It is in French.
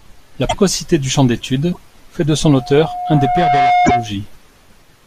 La précocité du champ d'étude fait de son auteur un des pères de l'archéologie.